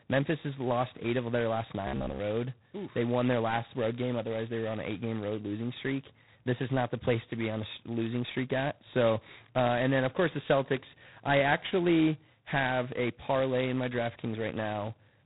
Memphis has lost eight of their last nine on the road. Oof. They won their last road game. Otherwise, they were on an eight game road losing streak. This is not the place to be on a losing streak at. So, uh, and then, of course, the Celtics. I actually have a parlay in my DraftKings right now